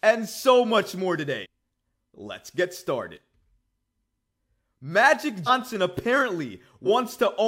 and so much more today. Let's get started. Magic Johnson apparently wants to